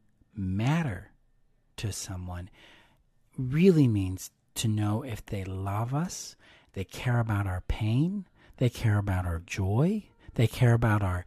matter to someone really means to know if they love us, they care about our pain, they care about our joy, they care about our,